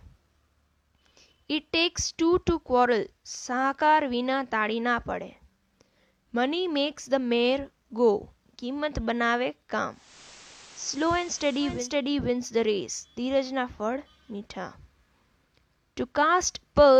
it takes two to quarrel સહકાર વિના તાળી ના પડે money makes the mare go कीमत बनावे काम slow and steady wins the race धीरज ना फल मीठा टू कास्ट